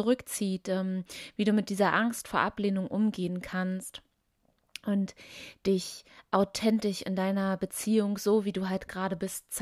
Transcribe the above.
zurückzieht, ähm, wie du mit dieser Angst vor Ablehnung umgehen kannst und dich authentisch in deiner Beziehung, so wie du halt gerade bist,